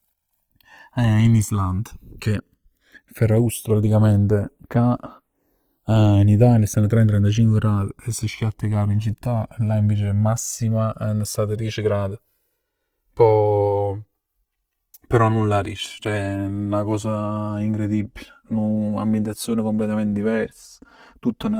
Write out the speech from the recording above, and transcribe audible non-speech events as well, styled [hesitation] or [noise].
[hesitation] in Islanda. Che Ferragost praticamente ccà in Italia stann trenta, trentacinc gradi, e s' schiatt 'e cavero in città. Là invece massima 'anna stat diec gradi. Pò [hesitation] però nulla 'a dicere, ceh 'na cosa incredibile, è n'ambientazione completamente diversa, tutta